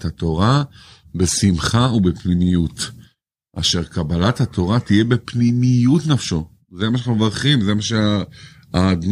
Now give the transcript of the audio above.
התורה בשמחה ובפנימיות. אשר קבלת התורה תהיה בפנימיות נפשו. זה מה שאנחנו מברכים, זה מה שהאדמו"ר